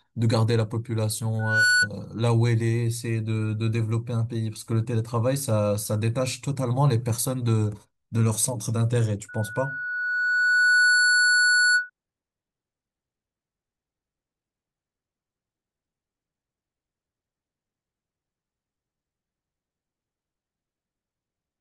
de garder la population euh, là où elle est, essayer de de développer un pays parce que le télétravail ça ça détache totalement les personnes de de leur centre d'intérêt, tu penses pas?